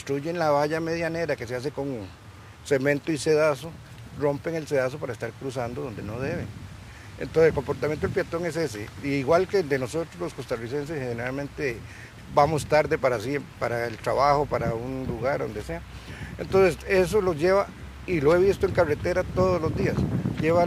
destruyen la valla medianera que se hace con cemento y sedazo, rompen el sedazo para estar cruzando donde no deben. Entonces el comportamiento del peatón es ese. igual que el de nosotros los costarricenses generalmente vamos tarde para, para el trabajo, para un lugar, donde sea. Entonces eso los lleva, y lo he visto en carretera todos los días, lleva a